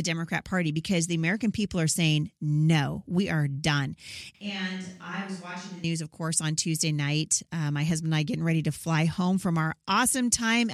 Democrat Party because the American people are saying, no, we are done. And I was watching the news, of course, on Tuesday night. Uh, my husband and I getting ready to fly home from our awesome time